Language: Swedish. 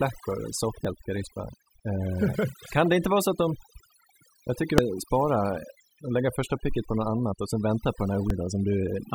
Flacco saknar helt karisma. Eh, kan det inte vara så att de, jag tycker borde spara, lägga första picket på något annat och sen vänta på den här då som du